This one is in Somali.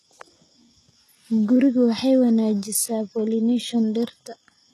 gurigu waxay wanaajisaa pollination dhirta